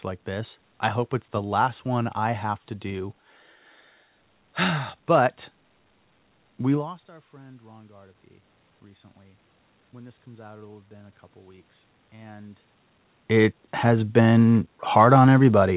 like this. I hope it's the last one I have to do. but we lost our friend Ron Guardipee recently. When this comes out, it'll have been a couple weeks, and it has been hard on everybody.